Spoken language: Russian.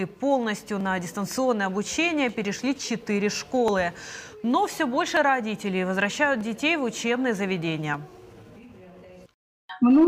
Полностью на дистанционное обучение перешли 4 школы. Но все больше родителей возвращают детей в учебные заведения.